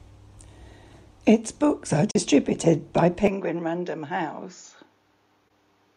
Its books are distributed by Penguin Random House.